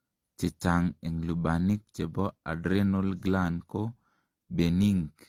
chechang en lubanik chebo adrenal gland ko benign